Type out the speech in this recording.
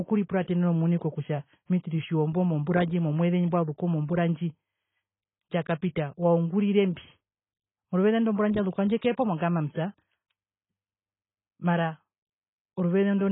ookuripuratenena omuni kokutja mitiri tjijombo mombura ndji momweze mbwazuko mombura ndji ndjakapita waungurire mbi oruvze ndwi ombura ndjazuko handje kepo mo gammams mara oruze ndo